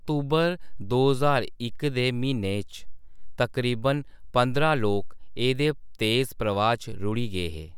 अक्तूबर दो ज्हार इक दे म्हीने च तकरीबन पंदरां लोक एह्दे‌ तेज प्रवाह् च रुढ़ी गे हे।